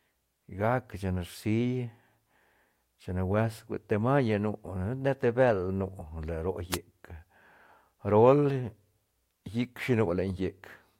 sigac chi na rsil chi na huesa te mañe nu ne te bël nu ro lleca rol llic shi nu len llec